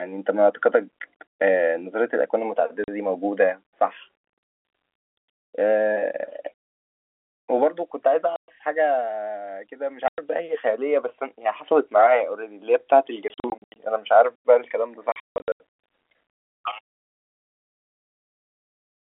يعني انت معتقدك آه، نظرية الاكوان المتعددة دي موجودة صح آه، وبرضو كنت عايز اعرف حاجة كده مش عارف بقى هي خيالية بس أنا- هي حصلت معايا اوريدي اللي هي بتاعة الجاسوم دي انا مش عارف بقى الكلام ده صح ولا لا